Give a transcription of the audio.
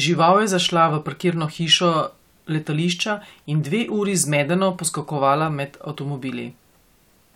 Žival je zašla v parkirno hišo letališča in dve uri zmedeno poskakovala med avtomobili.